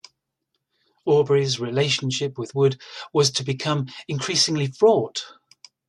Aubrey's relationship with Wood was to become increasingly fraught.